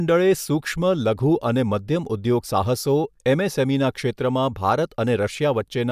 સૂક્ષ્મ, લઘુ અને મધ્યમ ઉદ્યોગસાહસો એમએસએમઈના ક્ષેત્રમાં ભારત અને રશિયા વચ્ચેના